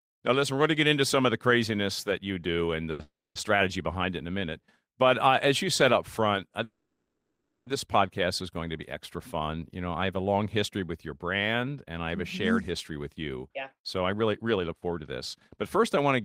Now, listen, we're going to get into some of the craziness that you do and the strategy behind it in a minute. But uh, as you said up front, uh, this podcast is going to be extra fun. You know, I have a long history with your brand and I have a mm-hmm. shared history with you. Yeah. So I really, really look forward to this. But first, I want to